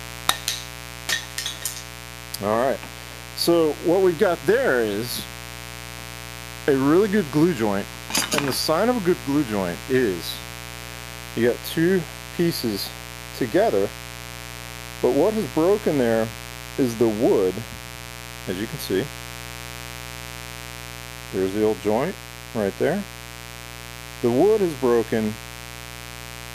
All right. So what we've got there is a really good glue joint. And the sign of a good glue joint is you got two pieces together. But what has broken there is the wood, as you can see, there's the old joint right there. The wood is broken